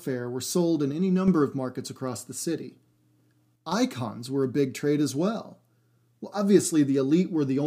were sold in any number of markets across the city. Icons were a big trade as well. Well, obviously, the elite were the